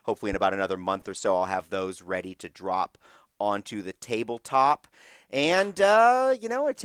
hopefully, in about another month or so, I'll have those ready to drop onto the tabletop. And, uh, you know,